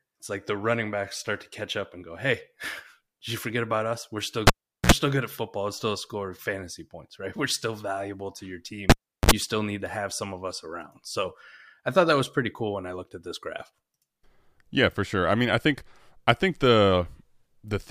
It's like the running backs start to catch up and go, hey, did you forget about us? We're still still good at football. It's still a score of fantasy points, right? We're still valuable to your team. You still need to have some of us around. So I thought that was pretty cool when I looked at this graph. Yeah, for sure. I mean, I think, I think the, the